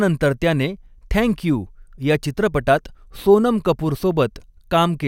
त्यानंतर त्याने 'thank you' या चित्रपटात सोनम कपूरसोबत काम